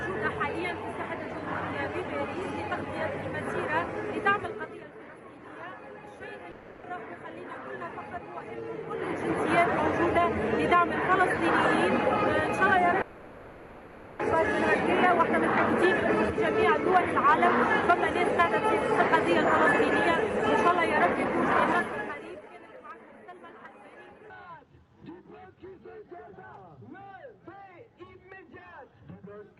موجودة حاليا في الساحة الجمهورية بباريس لتغطية المسيرة لدعم القضية الفلسطينية الشيء اللي يفرح ويخلينا كلنا فقط هو أنه كل الجنسيات موجودة لدعم الفلسطينيين إن شاء الله يا رب أكبر من هكايا وإحنا متأكدين أنه في جميع دول العالم فما ناس قاعدة في القضية الفلسطينية إن شاء الله يا رب يكون في مصر قريب كانت معكم سلمى الحلواني